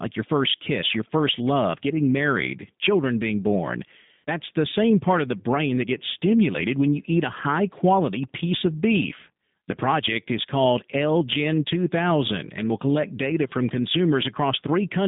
like your first kiss, your first love, getting married, children being born. That's the same part of the brain that gets stimulated when you eat a high quality piece of beef. The project is called LGen 2000 and will collect data from consumers across three